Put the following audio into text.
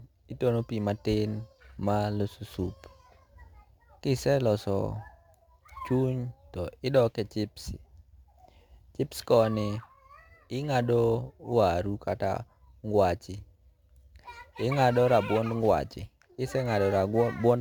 itono pi matin maloso sup. Kiseloso chuny to idok e chips. Chips koni ing'ado waru kata ngwache , ing'ado rabuond